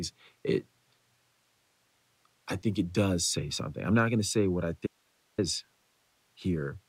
It, I think it does say something. I'm not going to say what I think says here,